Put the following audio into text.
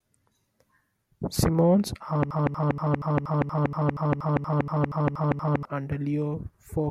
Simeon's army under Leo